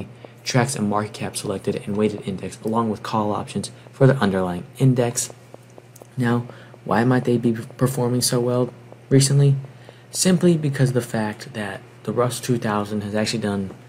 tracks a market cap selected and weighted index along with call options for the underlying index. Now, why might they be performing so well recently? Simply because of the fact that the Russell 2000 has actually done